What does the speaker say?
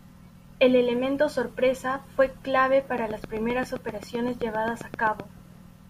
El elemento sorpresa fue clave para las primeras operaciones llevadas a cabo.